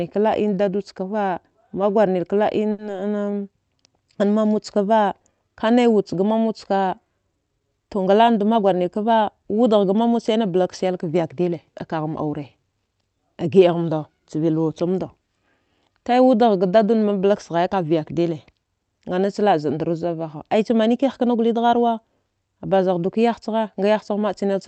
la. iyan dadud chkava magwarnika la. iyan mamudchkava kanaiwudchga mamudchka to ngalaənada maguwarnil kava wudaghda mamud sane blakselka vyakdele akagham aure agiəagh mda chviluwachamda ai wudaghga dadudma kablak sghaika vyak dele nganachlaə zaəndruzəava ha ayacha manikihakana gole dgharwa abazaghdoka yahchagh ayahchagh ma chanel